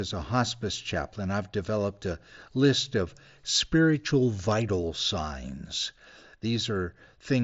as a hospice chaplain, I've developed a list of spiritual vital signs. These are things